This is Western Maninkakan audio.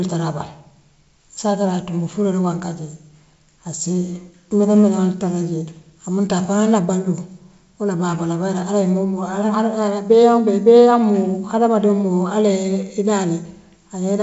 liyel dadaa baŋ. Sa dada tum fo doolu maŋ kar je assee miliŋ miliŋ taraa jeeto a muŋ taa foo ila baluuwo wola baaboola woo le atina allah ye moo moo allah al a la beaŋ bee beaŋ muŋ hadama diŋ mun allah yee idaa ňek anii ila